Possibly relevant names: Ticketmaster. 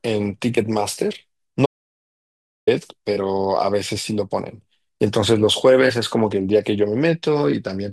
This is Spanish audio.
en Ticketmaster. No ballet, pero a veces sí lo ponen. Entonces los jueves es como que el día que yo me meto y también